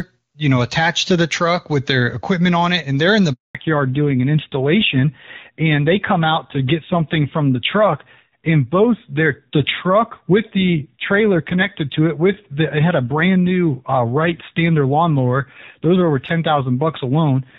you know, attached to the truck with their equipment on it, and they're in the backyard doing an installation, and they come out to get something from the truck and both their the truck with the trailer connected to it with the, it had a brand new uh, right standard lawnmower those were over 10,000 bucks alone